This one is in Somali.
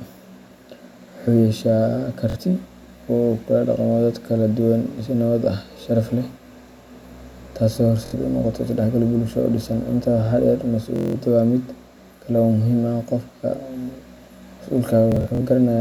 wuxuu yeeshaa karti uu kula dhaqmo dad kala duwan si nabad ah oo sharaf leh, taasoo horseed u noqota is-dhexgal bulsho oo dhisan. Intaa waxaa dheer, masuuliyadda waa mid kale oo muhiim ah qofka mas’uulka ah wuxuu garanayaa